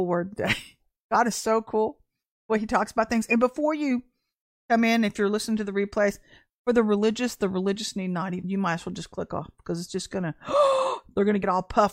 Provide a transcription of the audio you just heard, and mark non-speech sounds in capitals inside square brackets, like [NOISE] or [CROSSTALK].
word today. [LAUGHS] God is so cool. Well, he talks about things. And before you come in, if you're listening to the replays, for the religious, the religious need not even, you might as well just click off because it's just going [GASPS] to, they're going to get all puffed